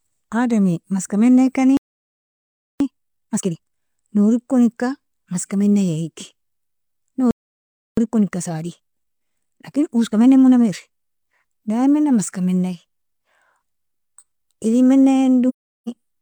Ademi maska menaykani maske eli, norikon ika maska menayigi, norikon ika sadi, لكن uska menayimuname iri, daimana maskea menay, irin menayen